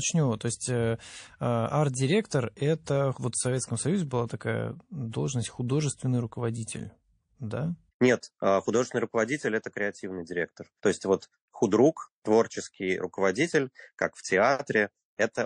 То есть э, а, арт-директор — это вот в Советском Союзе была такая должность художественный руководитель, да? Нет, а, художественный руководитель — это креативный директор. То есть вот худрук, творческий руководитель, как в театре, это